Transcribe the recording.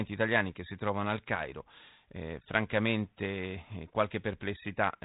italiani che si trovano al Cairo. Eh, francamente eh, qualche perplessità